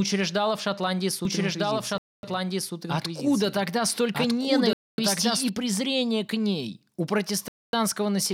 учреждала в Шотландии суд инквизиции. Откуда тогда столько ненависти и презрения к ней? У протестантского